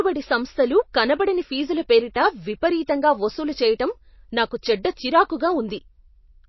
సంస్థలు కనపడని ఫీజుల పేరిట విపరీతంగా వసూలు చేయటం నాకు చెడ్డ చిరాకుగా ఉంది.